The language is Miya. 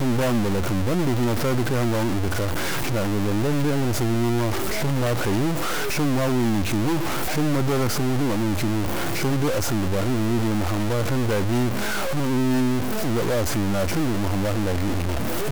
hamba mɨn bilakɨn kɨn baidu tlɨnata dɨkaya hamba mɨn dɨng ka tlɨna dɨngani lallai a ngina sɨbɨ nima tlɨmma kayu, tlɨmma wi nikinu tlinma dara sɨmu tlɨnma nikinu hɨnde a sɨn dɨ batlɨn dibi dɔna hamba a sɨn dɨ batlɨn dibi dɔna hamba tlɨndaɨ. dzaba asiri natlɨn dɨ dɨma hamba tlɨnda bi dimau